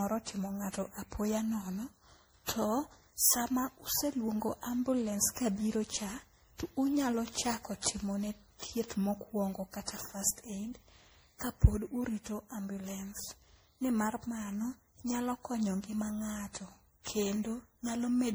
otimo ng'ato apoya nono, to sama uselwongo ambulans kabiro cha, tu unyalo chako timone thieth mokwongo kata first aid kapod urito ambulance, nimar mano nyalo konyo ngima ng'ato kendo nyalo mede